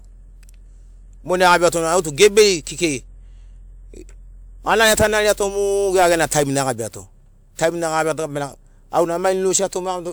au to geberi kekei anariato anariato mo gia gena taim na egabiato taimina egabiato bena au na ama uni losi atovfut